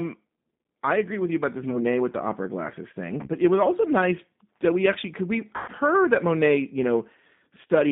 yeah. I agree with you about this Monet with the opera glasses thing, but it was also nice that we actually because we heard that Monet you know studied